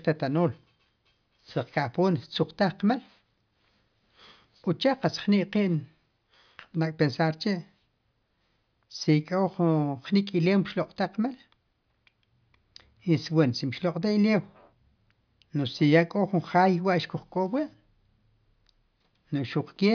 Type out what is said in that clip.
xiq tatanool, si ka'jpoom si ya xttzuqtaaj qmaal, uche' qatz jnik'qi'n qb'ak'pensarr chi' si k'o ju jnik'ilew mxoq'taaj qmaal, wen si mloq'taaj ilew mu si ya k'o jun jaay, wa'xkuj k'oob'wi' no'j xuq